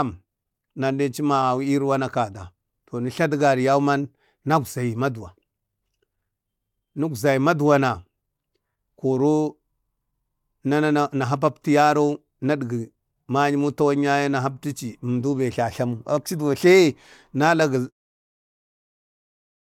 nalhecima wana kada nu tla du gari yauman nakzayi maduwa nukzay maduwana koro nana na hahapti yaro nadgi mayumu tawan yaye na haptici emdo be tlatlam aci duwo tlaye nalagu zuramma yau man akca na